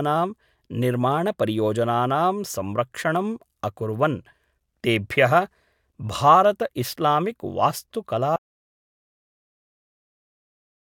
निर्माणपरियोजनानां संरक्षणम् अकुर्वन्, तेभ्यः भारत इस्लामिक् वास्तुकलाविकासस्य दत्तम्।